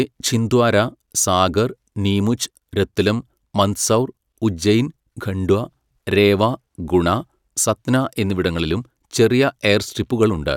ഛിന്ദ്വാര, സാഗർ, നീമുച്ച്, രത്ലം, മന്ദ്സൗർ, ഉജ്ജയിൻ, ഖണ്ട്വ, രേവ, ഗുണ, സത്ന എന്നിവിടങ്ങളിലും ചെറിയ എയർസ്ട്രിപ്പുകൾ ഉണ്ട്.